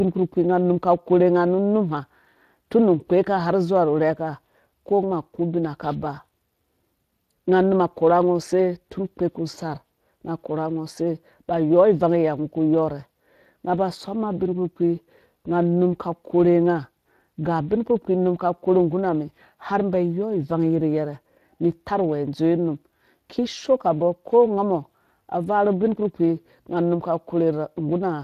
kpurhkpii nga num ka korhe nga nu numha tun nu kpeka har zuwa nu rheka ko ngamɔ a ku binha kaba nga num a korha nga use tun kpe ku sarh ngs num a korha nga use tun kpe ku sarh nga korha ngo se ba yɔ ivang yerhe ha ngɔ ku yɔrha nga ba soma binkpukpii nga num ka korhe nga ga bin kpukpii num ka korhe nggu na mi har mi ba yɔ ivang yirhyerhe mi terh uweh dzowe num kishookambɔ ko ngamɔ avarhu ubin ukpurhkpii nga num ka korh ngguna nga